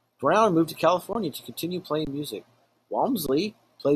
Browne moved to California to continue playing music, Walmsley played